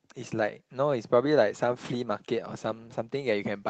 it's like no it's probably like some flea market or some something that you can